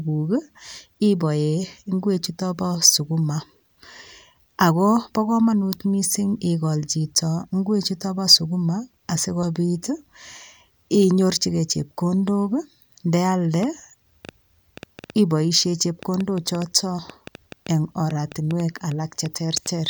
iboee Ngwee chuto bo sukuma Ako bo komonut mising ikol chito ngwe chuto bo sukuma asikobit inyorchigei chepkondok ndealde iboishee chepkondo choto eng oratinwek cheterter